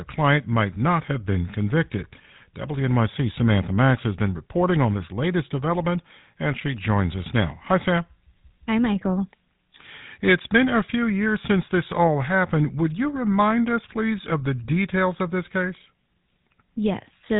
client might not have been convicted. WNYC Samantha Max has been reporting on this latest development and she joins us now. Hi, Sam. Hi, Michael. It's been a few years since this all happened. Would you remind us, please, of the details of this case? Yes. So